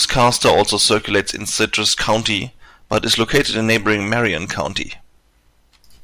Newscaster also circulates in Citrus County but is located in neighboring Marion County.